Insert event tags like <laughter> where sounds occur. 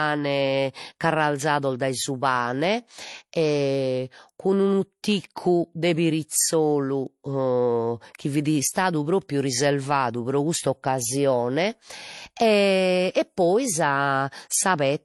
pane carralzados dai su pane <hesitation> cun unu ticcu de pirizzolu o chi fit istadu propriu reservadu pro cust'occasione <hesitation> e poi sa sa